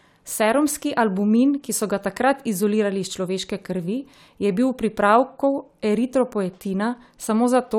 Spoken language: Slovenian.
Serumski albumin, ki so ga takrat izolirali iz človeške krvi, je bil v pripravku eritropoetina samo zato,